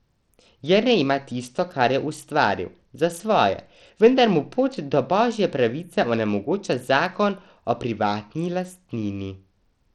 Jernej ima tisto, kar je ustvaril, za svoje, vendar mu pot do Božje pravice onemogoča Zakon o privatni lastnini.